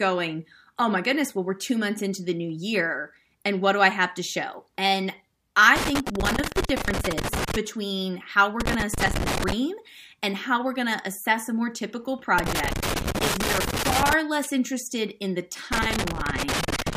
going, oh my goodness, well, we're two months into the new year. And what do I have to show? And I think one of the differences between how we're going to assess a dream and how we're going to assess a more typical project is we're far less interested in the timeline